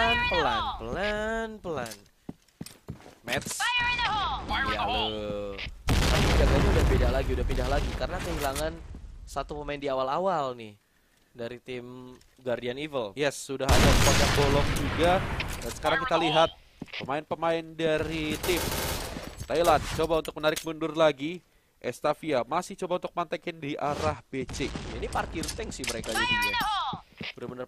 pelan, pelan, pelan. Match. Ya lo. Tapi jaganya udah beda lagi, udah pindah lagi karena kehilangan satu pemain di awal-awal nih dari tim Guardian Evil. Yes, sudah ada banyak bolong juga. Dan sekarang kita lihat pemain-pemain dari tim Thailand coba untuk menarik mundur lagi. Estavia masih coba untuk mantekin di arah BC. Ini parkir tank sih mereka jadinya. Benar-benar